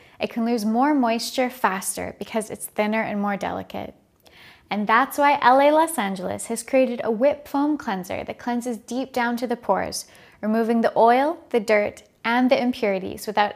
It can lose more moisture faster because it's thinner and more delicate. And that's why LA Los Angeles has created a whip foam cleanser that cleanses deep down to the pores, removing the oil, the dirt, and the impurities without